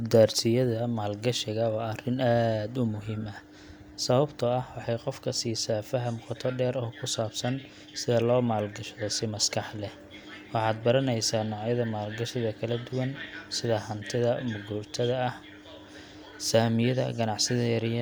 maalgashiga waa arrin aad u muhiim ah, sababtoo ah waxay qofka siisaa faham qoto dheer oo ku saabsan sida loo maalgashado si maskax leh. Waxaad baranaysaa noocyada maalgashiga kala duwan sida hantida maguurtada ah, saamiyada, ganacsiyada yaryar